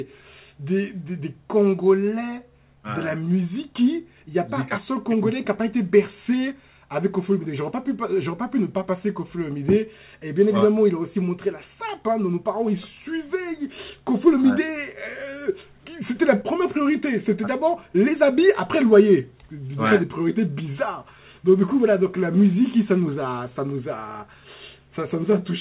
des, des, Congolais de la musique qui. Il n'y a pas un seul Congolais qui n'a pas été bercé avec Kofi J'aurais pas, pu, pas pu ne pas passer Kofi Et bien évidemment, il a aussi montré la sape. dont hein, nos parents, ils suivaient Kofi euh, c'était la première priorité. C'était d'abord les habits, après le loyer. C'était des priorités bizarres. Donc, du coup, voilà, donc la musique, ça nous a, ça nous a, ça, ça nous a touché